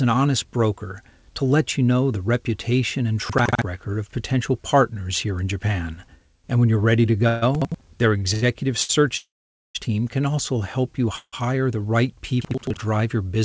an honest broker to let you know the reputation and track record of potential partners here in Japan. And when you're ready to go, their executive search team can also help you hire the right people to drive your business